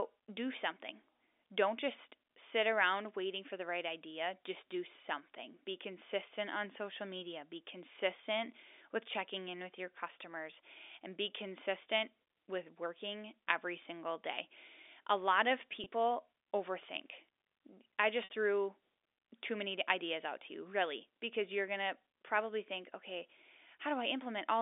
do something. Don't just sit around waiting for the right idea. Just do something. Be consistent on social media. Be consistent with checking in with your customers and be consistent with working every single day. A lot of people overthink. I just threw too many ideas out to you, really, because you're going to probably think, okay, how do I implement all